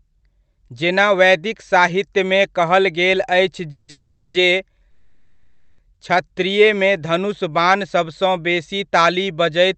जेना वैदिक साहित्यमे कहल गेल अछि जे क्षत्रियमे धनुष बाण सबसँ बेसी ताली बजैत